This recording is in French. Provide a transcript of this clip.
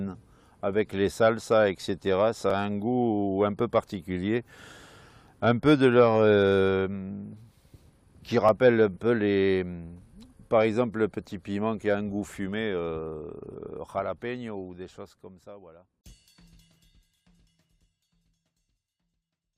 avec les salsas, etc. Ça a un goût un peu particulier, un peu de leur euh, qui rappelle un peu les par exemple le petit piment qui a un goût fumé, euh, jalapeno ou des choses comme ça, voilà.